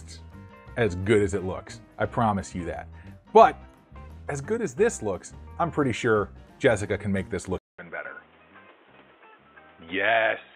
as good as it looks. I promise you that. But as good as this looks, I'm pretty sure Jessica can make this look even better. Yes,